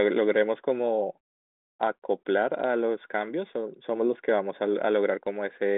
log- logremos como acoplar a los cambios, so- somos los que vamos a, a lograr como ese,